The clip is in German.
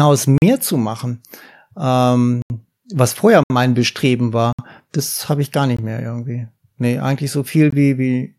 hinaus mehr zu machen, ähm, was vorher mein Bestreben war, das habe ich gar nicht mehr irgendwie. Nee, eigentlich so viel wie, wie